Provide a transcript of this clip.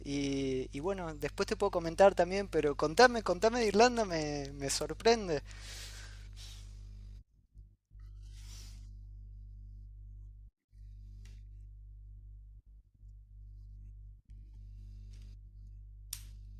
y, y bueno, después te puedo comentar también, pero contame, contame de Irlanda, me, me sorprende.